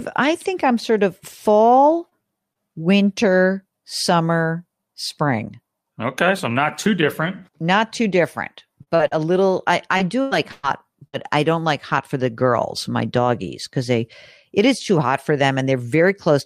of, I think I'm sort of fall, winter, summer, spring. Okay. So not too different. Not too different, but a little, I, I do like hot, but I don't like hot for the girls, my doggies, because they, it is too hot for them and they're very close